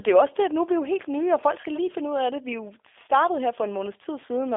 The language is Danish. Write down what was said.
det er også det, at nu er vi jo helt nye, og folk skal lige finde ud af det. Vi er jo startet her for en måneds tid siden,